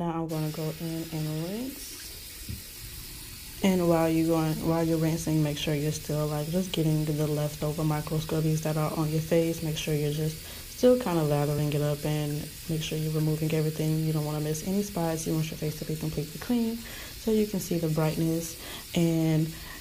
now I'm gonna go in and rinse. And while you're going, while you're rinsing, make sure you're still like just getting the leftover micro scrubbies that are on your face. Make sure you're just still kind of lathering it up and make sure you're removing everything. You don't want to miss any spots. You want your face to be completely clean so you can see the brightness and